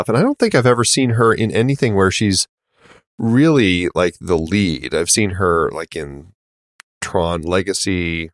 and I don't think I've ever seen her in anything where she's really like the lead. I've seen her like in Tron Legacy.